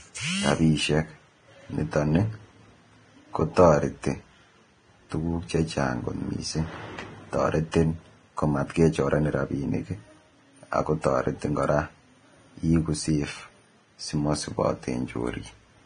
ropishek niton kotoreti tukuk chechang kot mising toretin komatkechorenen ropinik akotoretin kora iiku save simasipaten chorik